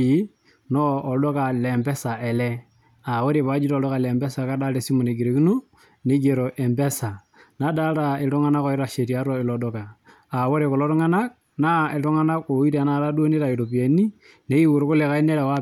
Ajo olduka lee mpesa ele oree pee ajoito olduka lee mpesa ele naa kadolita esimu naigerokino nigero mpesa nadolita iltung'ana oitashe tiatua elo duka aa ore kulo tung'ana naa iltung'ana oyieu nitau eropiani neyieu irkulikae nerew